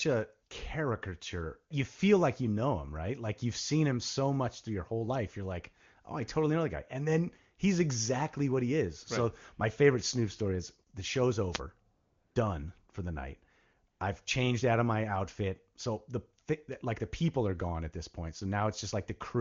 a caricature. You feel like you know him, right? Like you've seen him so much through your whole life. You're like, oh, I totally know the guy. And then he's exactly what he is. Right. So my favorite Snoop story is the show's over, done for the night. I've changed out of my outfit. So the like the people are gone at this point. So now it's just like the crew